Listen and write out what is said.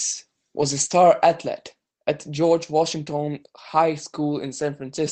was a star athlete at George Washington High School in San Francisco.